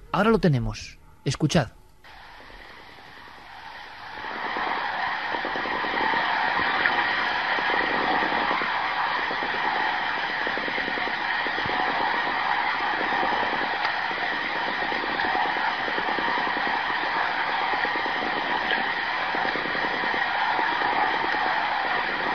Ahora lo tenemos. Escuchad.